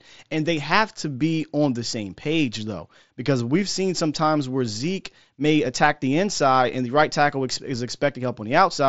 and they have to be on the same page though, because we've seen sometimes where Zeke may attack the inside and the right tackle is expecting help on the outside